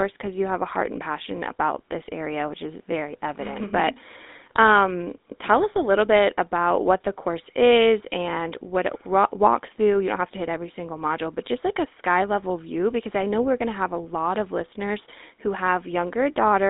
because you have a heart and passion about this area, which is very evident. Mm-hmm. but um, tell us a little bit about what the course is and what it ro- walks through. You don't have to hit every single module, but just like a sky level view, because I know we're going to have a lot of listeners who have younger daughters